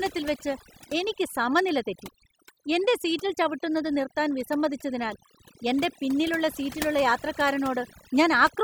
വിമാനത്തിൽവെച്ച് എനിക്ക് സമനില തെറ്റി , എന്‍റെ സീറ്റിൽ ചവിട്ടുന്നത് നിർത്താൻ വിസമ്മതിച്ചതിനാൽ എന്‍റെ പിന്നിലുള്ള സീറ്റിലുള്ള യാത്രക്കാരനോട് ഞാൻ